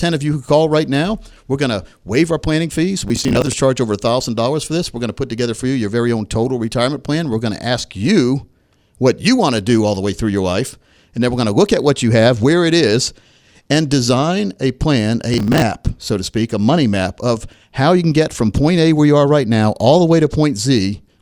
10 of you who call right now, we're going to waive our planning fees. We've seen others charge over $1,000 for this. We're going to put together for you your very own total retirement plan. We're going to ask you what you want to do all the way through your life. And then we're going to look at what you have, where it is, and design a plan, a map, so to speak, a money map of how you can get from point A where you are right now all the way to point Z